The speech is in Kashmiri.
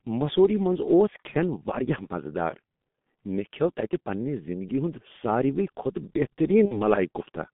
مسوری منٛز اوس کھٮ۪ن واریاہ مزٕ دار۔ مےٚ کھیوٚو تتہ پنٛنہ زنٛدگی ہنٛد ساروٕے کھۄتہٕ بہترین مالائی کوفتا۔